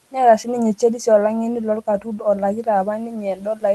Neetae siininye Chalisi olang'eni loo katuun elakita apa ninye dola